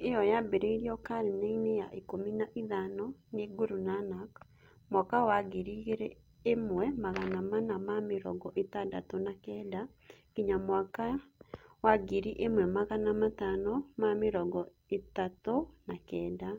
ĩyo yambĩrĩirio karine-inĩ ya ikũmi na ithano[ 15] nĩ Guru Nanak ( mwaka wa ngiri ĩmwe magana mana ma mĩrongo ĩtandatũ na kenda [1469] nginya mawaka wa ngiri ĩmwe magana matano ma mĩrongo ĩtatũ na kenda[1539]).